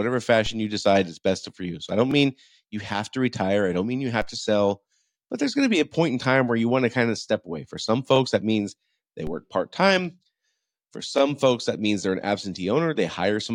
whatever fashion you decide is best for you. So I don't mean you have to retire, I don't mean you have to sell, but there's going to be a point in time where you want to kind of step away. For some folks, that means they work part time. For some folks, that means they're an absentee owner. They hire somebody